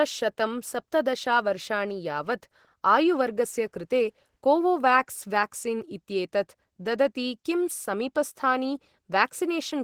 सप्तदशा वर्षाणि यावत् आयुवर्गस्य कृते कोवोवाक्स् व्याक्सीन् इत्येतत् ददति किं समीपस्थानि व्याक्सिनेषन्